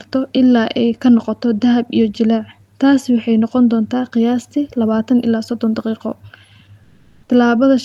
karto ila aay ka noqoto dahab iyo jilaac taas waxaay noqoni donta qiyaastii lawatan ila sodon daqiiqo tilabada